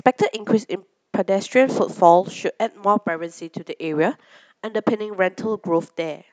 expected increase in pedestrian footfall should add more vibrancy to the area underpinning rental growth there